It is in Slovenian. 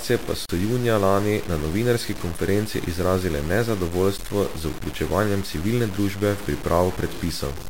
pa so junija lani na novinarski konferenci izrazile nezadovoljstvo z vključevanjem civilne družbe v pripravo predpisov.